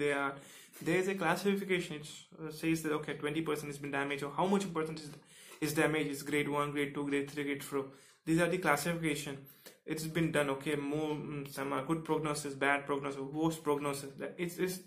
they are there's a classification it uh, says that okay 20% has been damaged or how much percent is, is damage is grade 1 grade 2 grade 3 grade 4 these are the classification it's been done okay more mm, some are good prognosis bad prognosis worst prognosis it's, it's